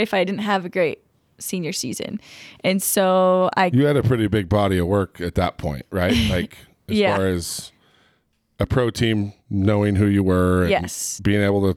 I didn't have a great senior season. And so I You had a pretty big body of work at that point, right? Like as yeah. far as a pro team knowing who you were and yes. being able to